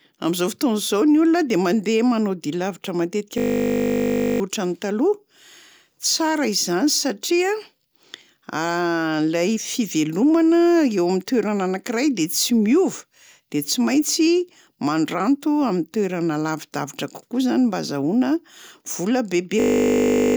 Am'zao fotoana zao ny olona de mandeha manao dia lavitra matetika mihoatra ny taloha, tsara izany satria lay fivelomana eo am'toerana anankiray de tsy miova de tsy maintsy mandranto am'toerana lavidavitra kokoa zany mba azahoana vola bebe